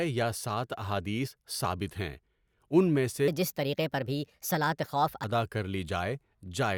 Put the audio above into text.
یا سات احادیث ثابت ہیں ان میں سے جس طریقہ پر بھی صلاۃ خوف ادا کر لی جائے جائز